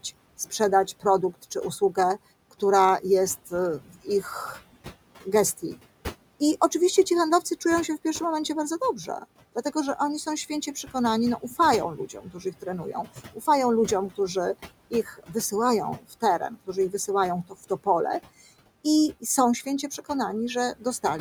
sprzedać produkt czy usługę, która jest e, w ich gestii. I oczywiście ci handlowcy czują się w pierwszym momencie bardzo dobrze, dlatego że oni są święcie przekonani, no ufają ludziom, którzy ich trenują, ufają ludziom, którzy ich wysyłają w teren, którzy ich wysyłają w to, w to pole i są święcie przekonani, że dostali